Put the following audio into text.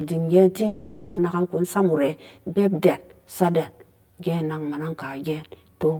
eimge'enti nagankun samore bebden saden geen nagmanan ka geen to